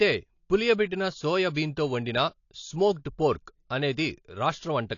పులియబెట్టిన soya బీన్తో వండిన smoked pork అనేది రాష్ట్ర వంటకం.